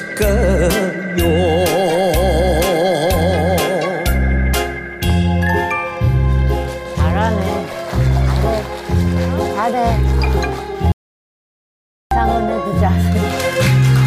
잘하네 잘해 잘해